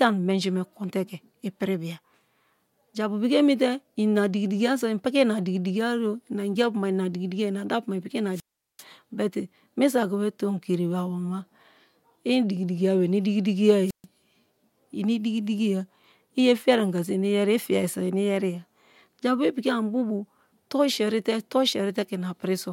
ani menji konte ke ipiribia japu piki eni te i ina diki-dikia so i piki ina diki-diki aro ana ingiapuma i ina diki-dikie ina dapuma so i piki ina but misaki be tomi kiri be awomema i diki-dikia be-e ini diki-diki a ohh i idiki-dikiya iyefia nga so i iyeriya i fiye so ini yeriya japu i piki ani bubo tori seri te ke ina piriso.